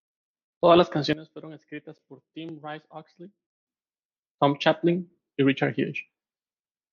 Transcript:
Todas las canciones fueron escritas por Tim Rice-Oxley, Tom Chaplin y Richard Hughes.